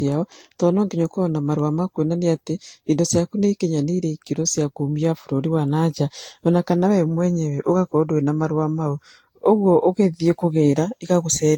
ciao, tondũ no nginya ũkorwo na marũa ma kuonania atĩ indo ciaku nĩ ikinyanĩire ikĩro cia kuumia bũrũri wa nanja. Ona kana we mwenyewe ũgakorwo ndũrĩ na marũa mau, ũguo ũgĩthiĩ kũgĩra igagũcerithĩria.